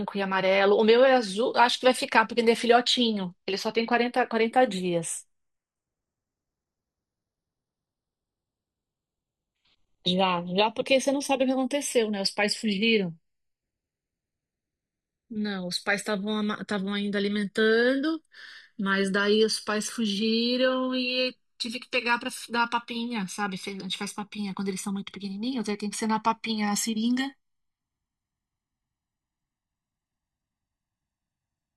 e amarelo. O meu é azul, acho que vai ficar, porque ele é filhotinho. Ele só tem quarenta quarenta dias. Já, já porque você não sabe o que aconteceu, né? Os pais fugiram. Não, os pais estavam ama- estavam ainda alimentando, mas daí os pais fugiram e tive que pegar para dar papinha, sabe? Fe- A gente faz papinha quando eles são muito pequenininhos, aí tem que ser na papinha, a seringa.